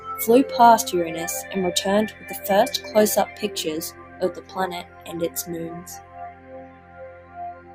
flew past Uranus and returned with the first close up pictures of the planet and its moons.